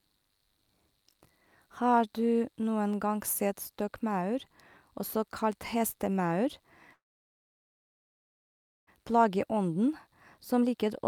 Har du noen gang sett stokkmaur, også kalt hestemaur , plageånden som liker